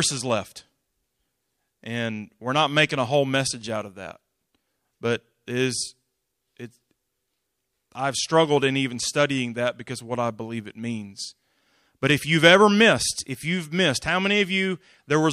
verses left. And we're not making a whole message out of that. But is I've struggled in even studying that because of what I believe it means. But if you've ever missed, if you've missed, how many of you, there was